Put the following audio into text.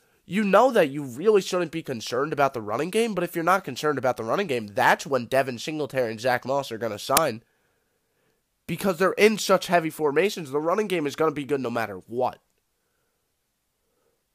you know that you really shouldn't be concerned about the running game, but if you're not concerned about the running game, that's when Devin Singletary and Zack Moss are going to sign. Because they're in such heavy formations, the running game is going to be good no matter what.